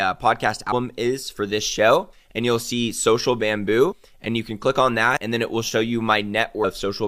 uh, podcast album is for this show, and you'll see Social Bamboo, and you can click on that, and then it will show you my network of Social